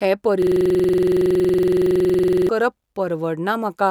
हे परिस्थितींत करप परवडना म्हाका.